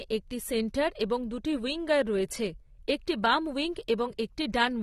একটি সেন্টার এবং দুটি উইঙ্গার রয়েছে, একটি বাম উইঙ্গ এবং একটি ডান